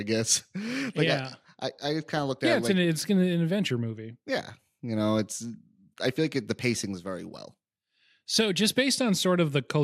guess. like yeah. I, I i kind of looked at yeah, it it's like, an it's an adventure movie. Yeah, you know, it's I feel like it, the pacing is very well. So, just based on sort of the